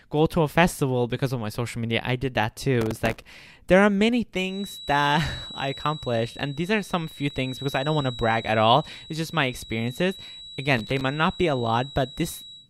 go to a festival because of my social media. I did that too. It's like there are many things that I accomplished, and these are some few things because I don't want to brag at all. It's just my experiences. Again, they might not be a lot, but this,